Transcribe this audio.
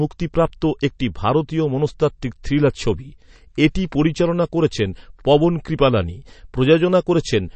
মুক্তিপ্রাপ্ত একটি ভারতীয় মনস্তাত্ত্বিক থ্রিলার ছবি। এটি পরিচালনা করেছেন পবন কৃপলানি। প্রযোজনা করেছেন